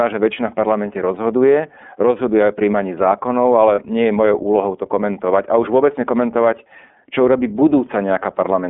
že väčšina v parlamente rozhoduje. Rozhoduje aj príjmaní zákonov, ale nie je mojou úlohou to komentovať. A už vôbec nekomentovať čo urobí budúca nejaká parlamentná